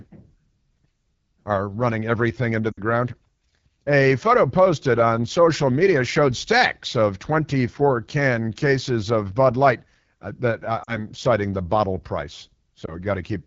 are running everything into ground. A photo posted on social media showed stacks of 24 can cases of Bud Light. Uh, that uh, I'm citing the bottle price, so got to keep